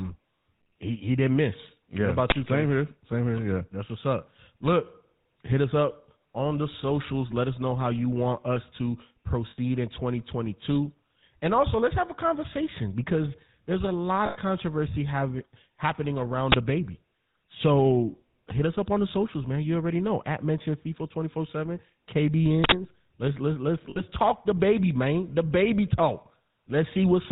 he he didn't miss. Yeah. What about you? Same Ken? here. Same here. Yeah. That's what's up. Look, hit us up on the socials. Let us know how you want us to proceed in 2022. And also, let's have a conversation because there's a lot controversy having happening around the baby. So hit us up on the socials, man. You already know. At mention FIFA 24-7, KBNs. Let's let's let's let's talk the baby, man. The baby talk. Let's see what's